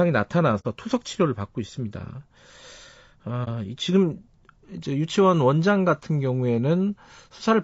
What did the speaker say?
나타나서 투석 치료를 받고 있습니다. 아, 지금 이제 유치원 원장 같은 경우에는 수사를